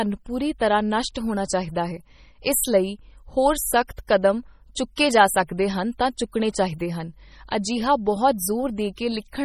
ਧਨ ਪੂਰੀ ਤਰ੍ਹਾਂ ਨਸ਼ਟ ਹੋਣਾ ਚਾਹੀਦਾ ਹੈ, ਇਸ ਲਈ ਹੋਰ ਸਖ਼ਤ ਕਦਮ ਚੁੱਕੇ ਜਾ ਸਕਦੇ ਹਨ ਤਾਂ ਚੁੱਕਣੇ ਚਾਹੀਦੇ ਹਨ, ਅਜਿਹਾ ਬਹੁਤ ਜ਼ੋਰ ਦੇ ਕੇ ਲਿਖਣ